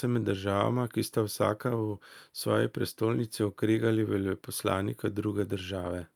med državama, ki sta vsaka v svoji prestolnici okregali veleposlanika druge države.